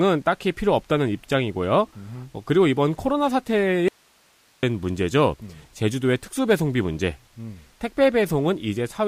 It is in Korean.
딱히 필요 없다는 입장이고요. 음. 어, 그리고 이번 코로나 사태에 부각된 문제죠. 음. 제주도의 특수배송비 문제. 음. 택배 배송은 이제 사회